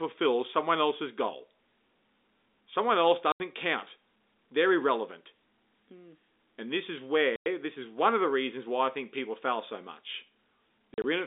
fulfill someone else's goal. Someone else doesn't count, they're irrelevant. Mm. And this is where, this is one of the reasons why I think people fail so much. They're in it